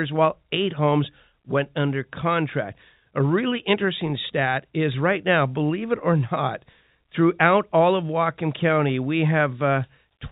while eight homes went under contract. A really interesting stat is right now, believe it or not, throughout all of Whatcom County, we have uh,